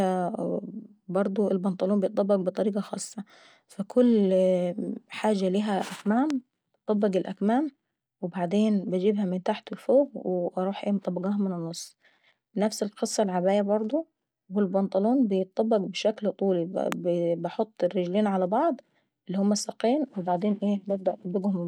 وبرضو المنطلون بيطبق بطريقة خاصة. فكل حاجة ليها كمام تتطبق الكمام وبعدين بجيبها من تحت لفوق واروح ايه مطبقاها من النص. نفس القصة العباية برضة و المنطلون برضه بيطبق بشكل طولي باحط الرجلين على بعض اللي هما الساقين وبعدين بابدأ انطبقهم